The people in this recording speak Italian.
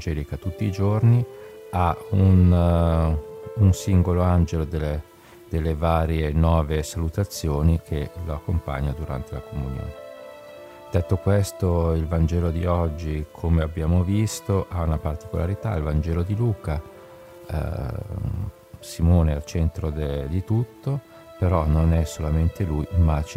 angelica tutti i giorni ha un, uh, un singolo angelo delle, delle varie nove salutazioni che lo accompagna durante la comunione. Detto questo, il Vangelo di oggi, come abbiamo visto, ha una particolarità, il Vangelo di Luca, eh, Simone è al centro de, di tutto, però non è solamente lui, ma ci